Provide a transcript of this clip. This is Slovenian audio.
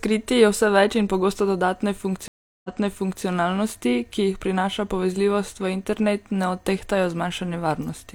razkritij je vse več in pogosto dodatne funkcionalnosti, ki jih prinaša povezljivost v internet, ne odtehtajo zmanjšane varnosti.